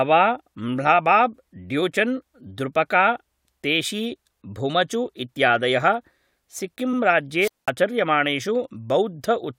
दवा ल्हाबाब् ड्यूचेन् द्रुपका तेशी भुमचु इत्यादयः सिक्किम् राज्ये आचर्यमाणेषु बौद्ध